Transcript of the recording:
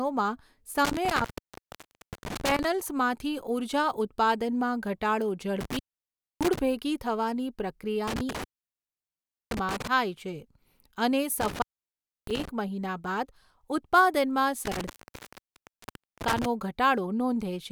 સામે પૅનલ્સમાંથી ઉર્જા ઉત્પાદનમાં ઘટાડો ઝડપી, ભેગી થવાની પ્રક્રિયાની થાય છે અને એક મહિના બાદ ઉત્પાદનમાં ઘટાડો નોંધે